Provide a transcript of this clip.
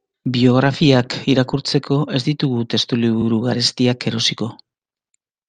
Biografiak irakurtzeko ez ditugu testuliburu garestiak erosiko.